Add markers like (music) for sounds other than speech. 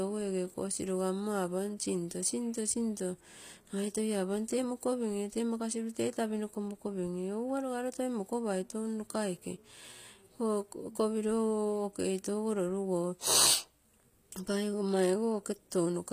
ogo ege kosi logammo aapan sinto, sinto, sinto nagai toi apan tee mokopemmee, tee makasiru tee tapinoko mokopen ee, ee ouga logaro toi mokopai, touno nokaike, kopiro oke itogo lorugou, (noise) paigomma (unintelligible)